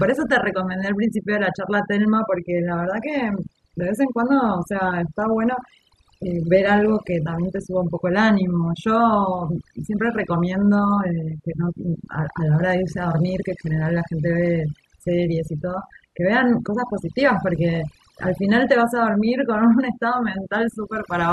por eso te recomendé al principio de la charla Telma, porque la verdad que de vez en cuando, o sea, está bueno eh, ver algo que también te suba un poco el ánimo. Yo mm, siempre recomiendo eh, que no, mm, a, a la hora de irse a dormir, que en general la gente ve series y todo, que vean cosas positivas, porque al final te vas a dormir con un estado mental súper para